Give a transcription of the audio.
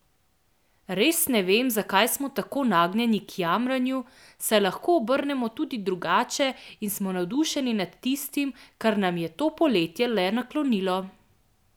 Res ne vem, zakaj smo tako nagnjeni k jamranju, saj lahko obrnemo tudi drugače in smo navdušeni nad tistim, kar nam je to poletje le naklonilo!